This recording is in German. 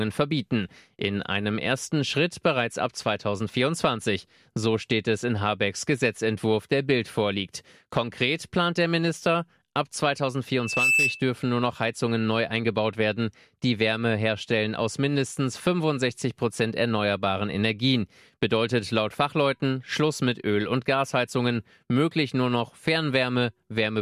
verbieten. In einem ersten Schritt bereits ab 2024. So steht es in Habecks Gesetzentwurf, der Bild vorliegt. Konkret plant der Minister Ab 2024 dürfen nur noch Heizungen neu eingebaut werden, die Wärme herstellen aus mindestens 65 Prozent erneuerbaren Energien. Bedeutet laut Fachleuten Schluss mit Öl- und Gasheizungen, möglich nur noch Fernwärme,